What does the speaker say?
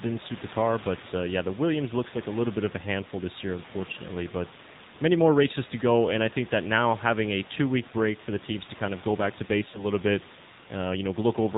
didn't suit the car. But uh, yeah, the Williams looks like a little bit of a handful this year, unfortunately. But many more races to go, and I think that now having a two-week break for the teams to kind of go back to base little bit. Uh, you know, look over